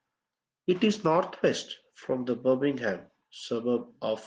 It is northwest from the Birmingham suburb of